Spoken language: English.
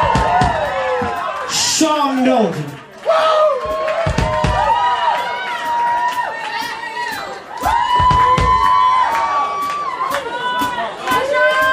Sean Dalton.